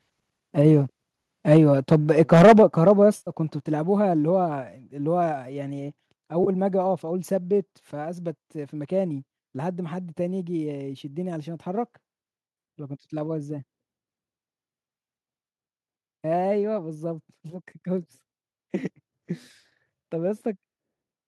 ايوه ايوه طب الكهرباء الكهرباء يا اسطى كنتوا بتلعبوها اللي هو اللي هو يعني اول ما اجي اقف اقول ثبت فاثبت في مكاني لحد ما حد تاني يجي يشدني علشان اتحرك ولا كنتوا بتلعبوها ازاي ايوه بالظبط فك الكوبس طب يا اسطى